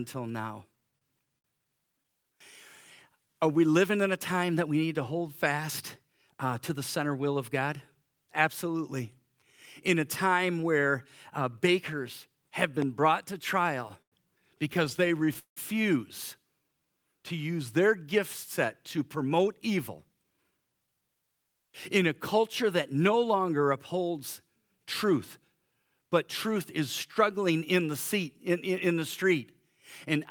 until now. Are we living in a time that we need to hold fast uh, to the center will of God? Absolutely. In a time where uh, bakers have been brought to trial because they refuse to use their gift set to promote evil in a culture that no longer upholds truth, but truth is struggling in the seat in, in, in the street, and